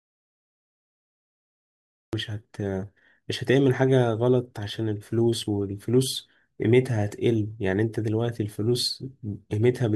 مش هت مش هتعمل حاجة غلط عشان الفلوس والفلوس قيمتها هتقل يعني انت دلوقتي الفلوس قيمتها